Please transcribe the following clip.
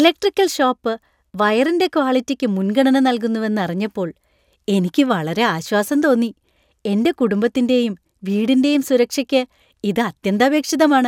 Electrical shop വയറിന്‍റെ ക്വാളിറ്റിയ്ക്ക് മുൻഗണന നൽകുന്നുവെന്ന് അറിഞ്ഞപ്പോൾ എനിക്ക് വളരെ ആശ്വാസം തോന്നി . എന്‍റെ കുടുംബത്തിന്‍റെയും വീടിന്‍റെയും സുരക്ഷയ്ക്ക് ഇത് അത്യന്താപേക്ഷിതമാണ്.